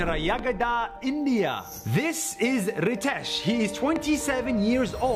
Rayagada, India. This is Ritesh. He is 27 years old.